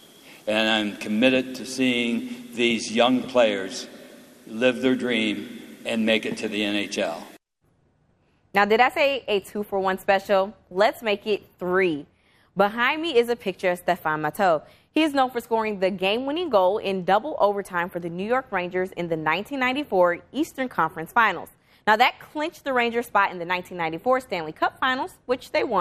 And I'm committed to seeing these young players live their dream and make it to the NHL. Now, did I say a two for one special? Let's make it three. Behind me is a picture of Stéphane Matteau. He is known for scoring the game winning goal in double overtime for the New York Rangers in the 1994 Eastern Conference Finals. Now, that clinched the Rangers spot in the 1994 Stanley Cup Finals, which they won.